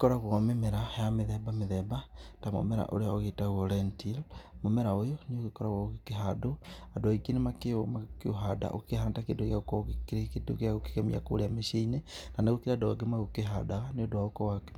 gũgĩkoragwo mĩmera ya mĩthemba mĩthemba ta mũmera ũrĩa ũgĩtagwo rentil, mũmera ũyũ nĩ ũgĩkoragwo ũgĩkĩhandwo. Andũ aingĩ nĩ makĩũhandaga ũkĩhana ta kĩndũ gĩa gũkĩgemia kũríĩa mĩiciĩ-inĩ na gũkĩrĩ andũ angĩ magĩkĩhandaga nĩ ũndũ wa gũkorwo